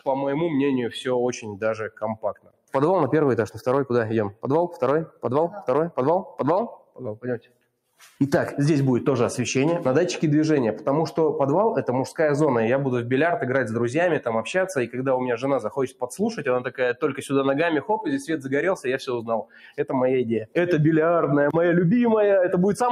по моему мнению, все очень даже компактно. Подвал на первый этаж, на второй куда идем? Подвал, второй, подвал, второй, подвал, подвал, подвал, пойдемте. Итак, здесь будет тоже освещение. На датчике движения, потому что подвал – это мужская зона, и я буду в бильярд играть с друзьями, там общаться, и когда у меня жена захочет подслушать, она такая только сюда ногами, хоп, и здесь свет загорелся, я все узнал. Это моя идея. Это бильярдная, моя любимая, это будет самая